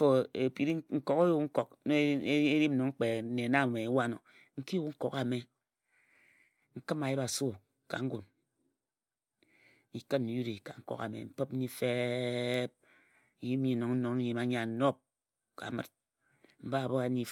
ebhu o yue nkok e ri noŋ kpe nne na o yue ano. N ki yue nkok ame. m pəp nnyi fep n yim nnyi noŋ n yima nnyi a nop. M ba bha nnyi